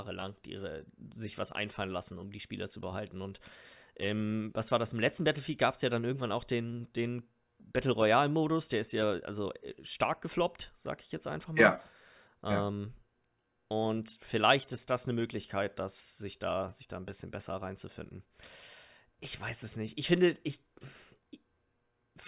lang ihre, sich was einfallen lassen, um die Spieler zu behalten. Und ähm, was war das? Im letzten Battlefield gab es ja dann irgendwann auch den, den Battle Royale-Modus. Der ist ja also äh, stark gefloppt, sag ich jetzt einfach mal. Ja. Ähm, ja. Und vielleicht ist das eine Möglichkeit, dass sich da, sich da ein bisschen besser reinzufinden ich weiß es nicht. Ich finde, ich von